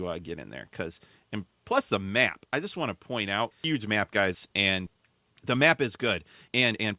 uh, get in there because and plus the map. I just want to point out huge map guys and the map is good and and